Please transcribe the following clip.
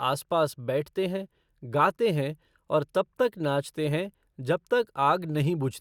आसपास बैठते हैं, गाते हैं और तब तक नाचते हैं जब तक आग नहीं बुझती।